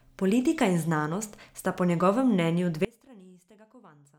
Politika in znanost sta po njegovem mnenju dve strani istega kovanca.